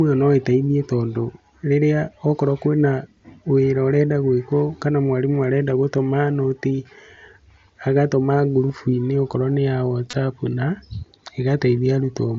ĩyo no ĩteithie tondũ rĩrĩa okorwo kwĩna wĩra ũrenda gwĩkwo, kana mwarimũ arenda gutũma nũti. Agatũma ngurubu-inĩ Okorwo nĩ ya Whatsapp na ĩgateithia arutwo